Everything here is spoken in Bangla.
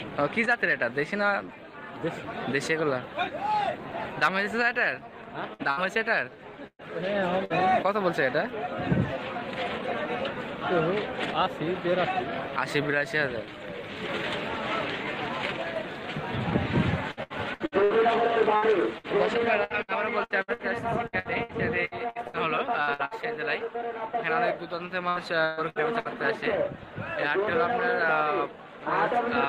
কি জাতের এটা দেশি না দেশি এগুলো হ্যাঁ। দাম হয়েছে এটার দাম হয়েছে এটার কত বলছে এটা আশি বিরাশি আশি বিরাশি হাজার দর্শক আমি আবারও বলছি আমার আজকে আসছি সিটিহাটে স্থান হলো রাজশাহী জেলায় এখানে অনেক দূর দূরান্ত মানুষ গরু কেটে বেচা করতে আসে এই হাটটি হলো আপনার আচ্ছা,